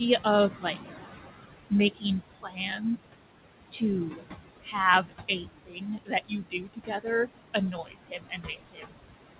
idea of like making plans to have a thing that you do together annoys him and makes him